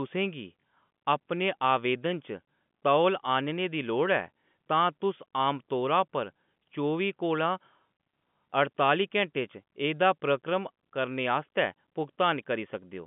तुसें गी अपने आवेदन च तौल आह्‌‌‌नने दी लोड़ ऐ, तां तुस आमतौरा पर चौबी कोला अड़ताली घैंटे च एह्‌‌‌दा प्रक्रम करने आस्तै भुगतान करी सकदे